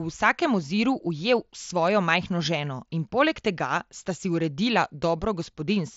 vsakem oziru ujel s svojo majhno ženo in poleg tega sta si uredila dobro gospodinjstvo.